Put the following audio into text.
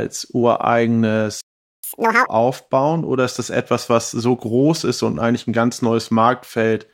als ureigenes Know-how aufbauen? Oder ist das etwas, was so groß ist und eigentlich ein ganz neues Marktfeld